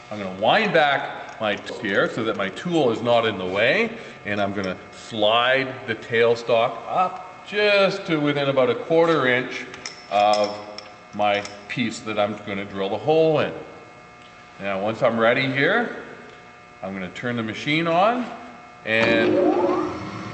I'm going to wind back my tool here so that my tool is not in the way and I'm going to slide the tailstock up just to within about a quarter inch of my piece that I'm going to drill the hole in. Now once I'm ready here, I'm going to turn the machine on and